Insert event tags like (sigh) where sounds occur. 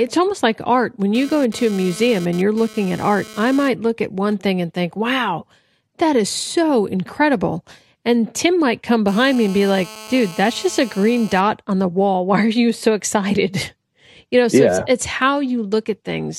almost like art. When you go into a museum and you're looking at art, I might look at one thing and think, wow, that is so incredible. And Tim might come behind me and be like, dude, that's just a green dot on the wall. (laughs) Why are you so excited? (laughs) You know, so yeah. it's, it's how you look at things